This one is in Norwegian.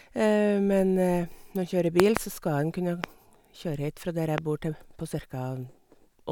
Men når en kjører bil, så skal en kunne kjøre hit fra der jeg bor te på cirka en